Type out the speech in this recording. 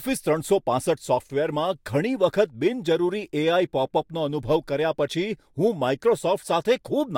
office ત્રણસો પાંસઠ સોફ્ટવેરમાં ઘણી વખત બિનજરૂરી એઆઈ પોપઅપનો અનુભવ કર્યા પછી હું માઈક્રોસોફ્ટ સાથે ખૂબ